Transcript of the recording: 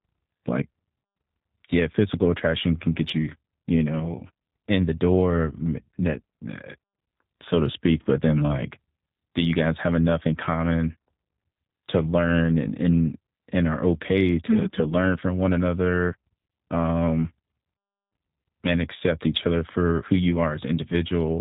like, yeah, physical attraction can get you, you know, in the door, so to speak. But then, like, do you guys have enough in common to learn and and, and are okay to mm-hmm. to learn from one another, um, and accept each other for who you are as individuals,